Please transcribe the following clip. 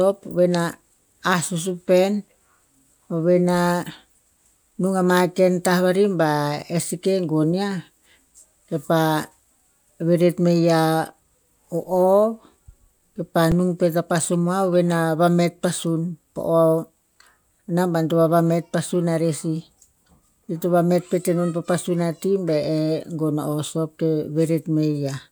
sop ven na ah susupen, oven na nung ama ken tah vari ba, e sek gon yiah, kepa veret me yiah, o ov, kepa nung pet a pasu moah, oven na vamet pasun. Po o naban to vavamet pasun arer sih. Ito to vamet pet enom pa pasun a ti be e gon o- o sop ke veret me yiah,